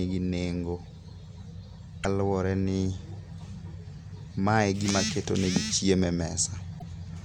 manigi nengo kaluwore ni mae e gima keto negi chiemo e mesa.